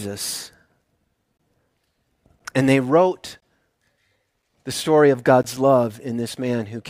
Jesus. And they wrote the story of God's love in this man who